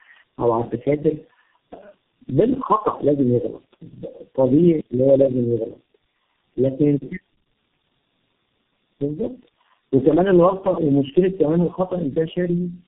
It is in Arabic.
أو على الدفاتر آه، بالخطأ لازم يغلط طبيعي اللي هو لازم يغلط لكن الس- بالظبط وكمان الغلطة ومشكلة كمان الخطأ البشري